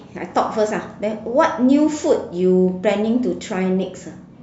I talk first ah then what new food you planning to try next ah